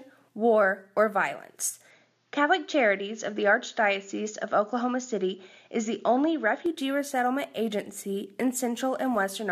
war, or violence. Catholic Charities of the Archdiocese of Oklahoma City is the only refugee resettlement agency in central and western